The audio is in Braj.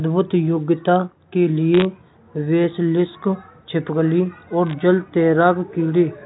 अद्भुत योग्यता के लिए रेसलख चिपकली और जल तैराक कीड़े।